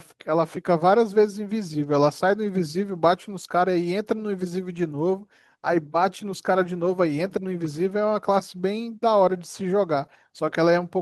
fi- ela fica várias vezes invisível. Ela sai do invisível, bate nos caras e entra no invisível de novo. Aí bate nos caras de novo, aí entra no invisível. É uma classe bem da hora de se jogar. Só que ela é um pouco